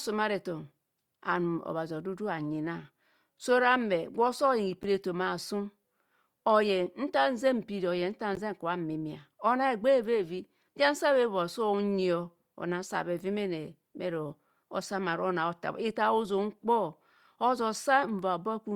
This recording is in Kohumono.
osomare ton anum obhazi odudu hanyina so ora ame gwe ose oyeng hipiri ethoma aasum oyeng nta nzeng piri ara nta nzeng nkubho mmimia onang egbee eveni ja nsa bhebhoa sa unyi o. Onang sa bhe vimene bhero osam aru onang otha bho. Hithaa oza ukpo oza osa nva hobokum